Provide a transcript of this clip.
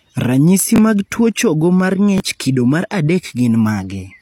ranyisi mag tuo chogo mar ng'ech kido mar adek gin mage?